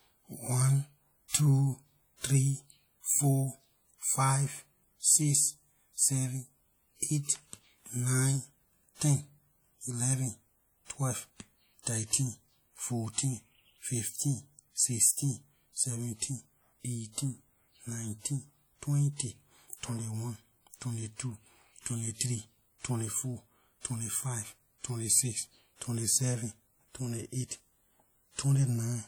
One two three four five six seven eight nine ten eleven twelve thirteen fourteen fifteen sixteen seventeen eighteen nineteen twenty, twenty-one, twenty-two, twenty-three, twenty-four, twenty-five, twenty-six, twenty-seven, twenty-eight, twenty-nine,